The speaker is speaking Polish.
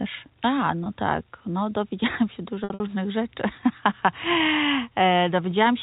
też. A, no tak. No dowiedziałam się dużo różnych rzeczy. E, dowiedziałam